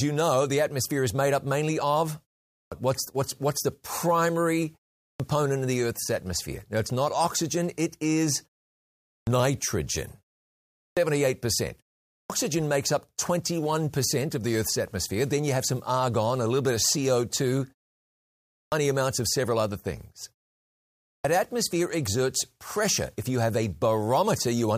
you know, the atmosphere is made up mainly of what? What's, what's, what's the primary component of the Earth's atmosphere? Now, it's not oxygen, it is nitrogen. 78%. Oxygen makes up 21% of the Earth's atmosphere. Then you have some argon, a little bit of CO2, tiny amounts of several other things. That atmosphere exerts pressure. If you have a barometer, you